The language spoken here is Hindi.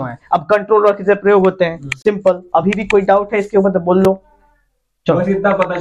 है अब कंट्रोल और किसे प्रयोग होते हैं सिंपल hmm. अभी भी कोई डाउट है इसके ऊपर तो बोल लो बस इतना पता